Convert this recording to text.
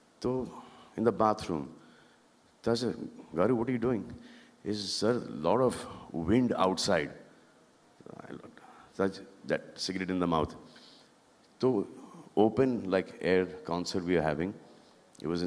So in the bathroom, I said, Garu, what are you doing? Is sir, a lot of wind outside. Such that cigarette in the mouth. So open like air concert we were having. It was in